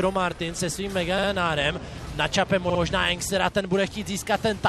Martin se svým Meganárem čape možná Engstera, ten bude chtít získat ten